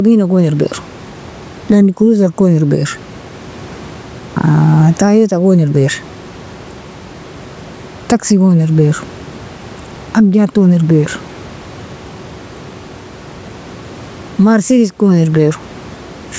gabina gon irbiro, Landikuruzar kon irbiro, tayota gon irbiro, taksi gon irbiro, amjad ton irbiro, Marsidis kon irbiro,